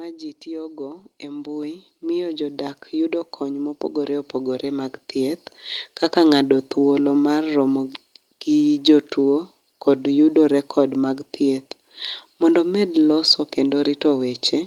maji tiyogo e mbui miyo jodak yudo kony mopogore opogore mag thieth kaka ng'ado thuolo mar romo gi jotuo kod yudo record mag thieth. Mondo omed loso kendo rito weche,